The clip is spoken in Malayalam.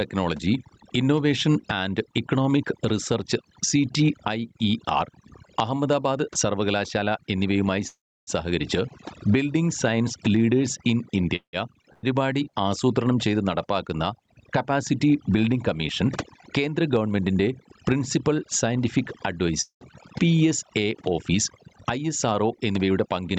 technology, innovation and economic research CTIER, Ahmedabad സർവ്വകലാശാല എന്നിവയുമായി സഹകരിച്ച്, building science leaders in India പരിപാടി ആസൂത്രണം ചെയ്ത് നടപ്പാക്കുന്ന കപ്പാസിറ്റി ബിൽഡിംഗ് കമ്മീഷൻ, കേന്ദ്ര ഗവൺമെന്റിന്റെ principal scientific adviser PSA office, ISRO എന്നിവയുടെ പങ്കിനെ